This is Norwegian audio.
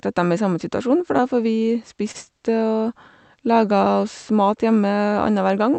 at dem er i samme situasjon for da får vi spist og laget oss mat hjemme annenhver gang,